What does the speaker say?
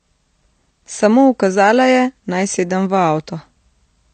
Samo ukazala je, naj sedem v avto.